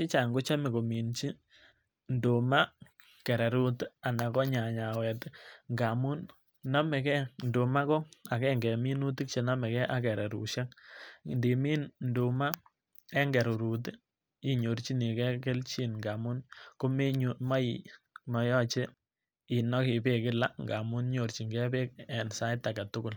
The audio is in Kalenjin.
chechang kochome kominchi nduma kererut tii anan ko nyanyawet tii ngamun nomegee nduma ko agenge en minutik chenomegee ak kererushek ndimin nduma en kererut tii inyorchinii gee keljin ngamun komenyor moi moyoche inoki beek kila ngamun nyorchin gee beek en sait agetukul.